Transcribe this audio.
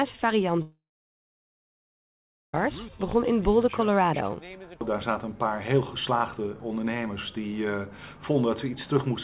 variant Techstars, begon in Bol Boulder, Colorado. Daar zaten een paar heel geslaagde ondernemers die eh, vonden dat ze iets terug moesten